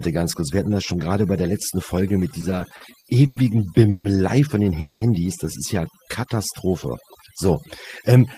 bitte ganz kurz, wir hatten das schon gerade bei der letzten Folge mit dieser ewigen Bimmelei von den Handys. Das ist ja Katastrophe. So, ähm,